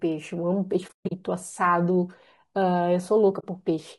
peixe, eu amo peixe frito, assado. ah, eu sou louca por peixe.